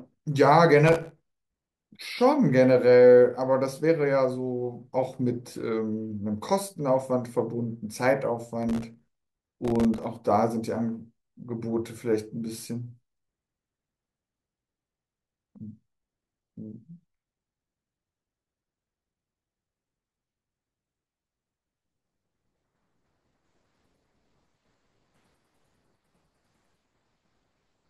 Ja, generell. Schon generell, aber das wäre ja so auch mit ähm, einem Kostenaufwand verbunden, Zeitaufwand und auch da sind die Angebote vielleicht ein bisschen.